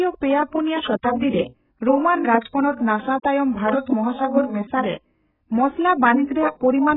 ᱯᱮᱭᱟᱼ ᱯᱩᱱᱭᱟ ᱥᱚᱛᱟᱵᱫᱤ ᱨᱮ ᱨᱳᱢᱟᱱ ᱨᱟᱡᱽᱯᱚᱱᱚᱛ ᱱᱟᱥᱟᱣ ᱛᱟᱭᱚᱢ ᱵᱷᱟᱨᱚᱛ ᱢᱟᱦᱟᱥᱟᱜᱚᱨ ᱢᱮᱥᱟ ᱨᱮ ᱢᱚᱥᱞᱟ ᱵᱟᱱᱤᱡᱚ ᱨᱮᱭᱟᱜ ᱯᱚᱨᱤᱢᱟᱱ